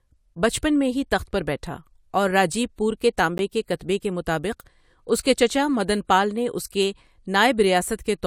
بچپن میں ہی تخت پر بیٹھا، اور راجیب پور کے تانبے کے کتبے کے مطابق، اس کے چچا مدن پال نے اس کے نائب ریاست کے